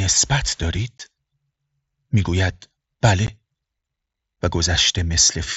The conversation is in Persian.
نسبت دارید؟ میگوید بله و گذشته مثل